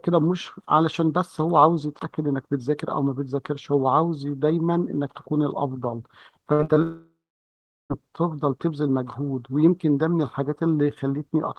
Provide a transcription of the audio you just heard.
كده مش علشان بس هو عاوز يتاكد انك بتذاكر او ما بتذاكرش هو عاوز دايما انك تكون الافضل فانت لازم تفضل تبذل مجهود ويمكن ده من الحاجات اللي خلتني